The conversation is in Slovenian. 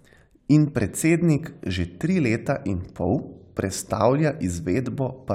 In predsednik že tri leta in pol prestavlja izvedbo